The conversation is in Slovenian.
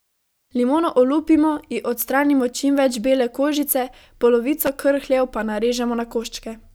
Limono olupimo, ji odstranimo čim več bele kožice, polovico krhljev pa narežemo na koščke.